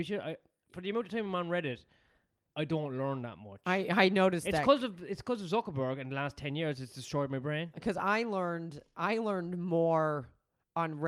should. I for the amount of time I'm on Reddit, I don't learn that much. I I noticed it's because of it's because of Zuckerberg. In the last ten years, it's destroyed my brain. because I learned I learned more on